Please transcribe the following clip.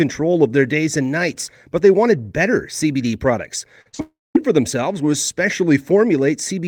control of their days and nights, but they wanted better CBD products. So, did for themselves was specially formulate CBD